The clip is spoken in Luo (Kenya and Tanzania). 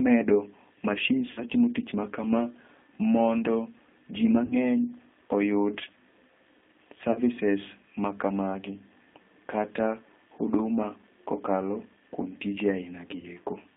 medo mashins matimo tich makama mondo ji mang'eny oyud services makamagi kata huduma kokalo kuom tije ainagi eko.